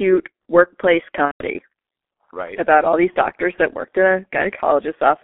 cute workplace comedy, right? About all these doctors that worked in a gynecologist's